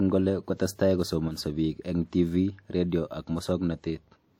kole kotestai kosomonso biik eng TV,radio ak musoknotet